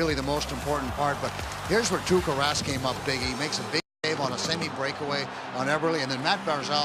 really the most important part. But here's where Tuukka Rask came up big. He makes a big save on a semi breakaway on Eberle, and then Mat Barzal